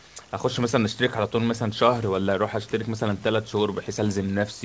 اخش مثلا اشترك على طول مثلا شهر ولا اروح اشترك مثلا ثلاث شهور بحيث الزم نفسي